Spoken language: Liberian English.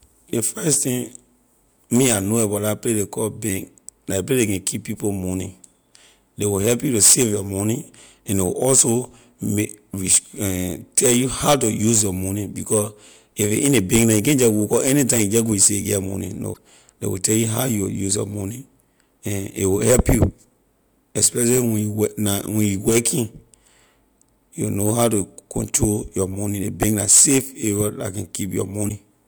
Ley first thing me I know about la play ley call bank la ley play ley can keep people money ley will help you to save your money and ley will also make res- tell you how to use your money because if a in ley bank na you can’t just woke up anytime you just go you say yeah money no ley will tell you how you will use your money and a will help you especially when you work na when you working you will know how to control your money ley bank la safe area la can keep your money.